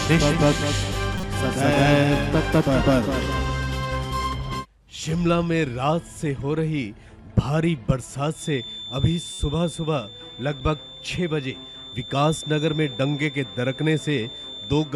शिमला में रात से हो रही भारी बरसात से अभी सुबह सुबह लगभग छह बजे विकास नगर में डंगे के दरकने से दो